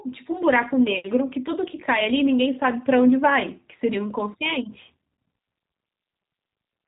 tipo um buraco negro, que tudo que cai ali ninguém sabe para onde vai, que seria o inconsciente.